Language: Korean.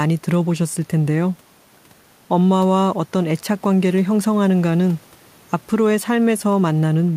많이 들어보셨을 텐데요. 엄마와 어떤 애착 관계를 형성하는가는 앞으로의 삶에서 만나는